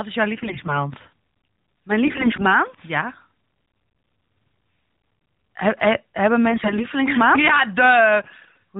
is jouw lievelingsmaand? Mijn lievelingsmaand? Ja. hebben mensen een lievelingsmaand? ja, de...